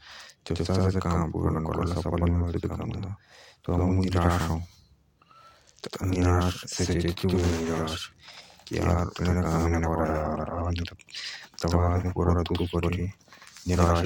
से करीना तब पुरे दुस निराश